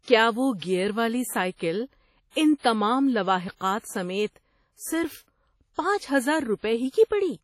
کیا وہ گیئر والی سائیکل ان تمام لواحقات سمیت صرف پانچ ہزار روپے ہی کی پڑی؟